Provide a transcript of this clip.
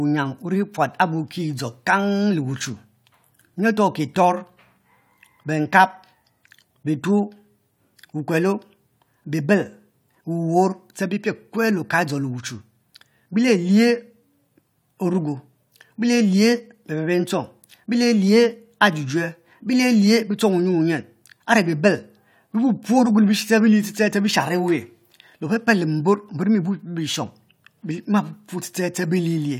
wuyuam wari puat abu wuki dzo kan le wuchu nyin areto benkap kitor bituo wukuelo bibel wawuor ste bi pie kue le oku edzo le wuchu bilie lie ozugu belieh e, ajujue belie lie bemuor entchong belie lie bitchong wuwyin wuyin are bible bipuopuo omgu ete ete ete besharo ewa ea opelpel mob le libishong bipupu ebiete bilielie